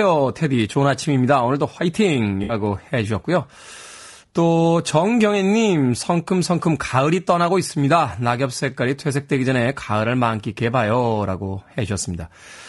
테디, 좋은 아침입니다. 오늘도 화이팅! 이라고 해주셨고요. 또, 정경애님, 성큼성큼 가을이 떠나고 있습니다. 낙엽 색깔이 퇴색되기 전에 가을을 만끽해봐요. 라고 해주셨습니다.